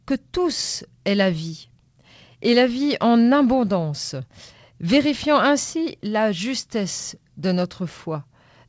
Que tous aient la vie, et la vie en abondance, vérifiant ainsi la justesse de notre foi